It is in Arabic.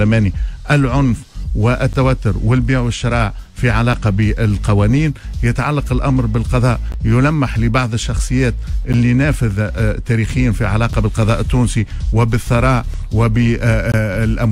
البرلماني العنف والتوتر والبيع والشراء في علاقة بالقوانين يتعلق الأمر بالقضاء يلمح لبعض الشخصيات اللي نافذ آه، تاريخيا في علاقة بالقضاء التونسي وبالثراء وبالأموال